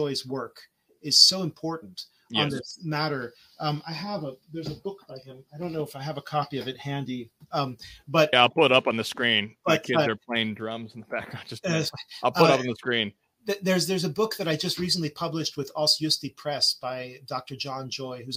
Joy's work is so important yes. on this matter. Um, I have a there's a book by him. I don't know if I have a copy of it handy, um, but yeah, I'll put it up on the screen. But, My kids uh, are playing drums in the background. Just uh, I'll put uh, up on the screen there's there's a book that I just recently published with Os Justi Press by Dr. John Joy, who's